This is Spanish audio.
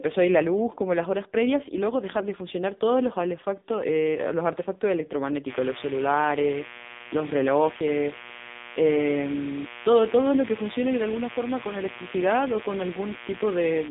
empezó a ir la luz como las horas previas y luego dejar de funcionar todos los, artefactos eh, los artefactos electromagnéticos, los celulares, los relojes, em, todo, todo lo que funcione de alguna forma con electricidad o con algún tipo de,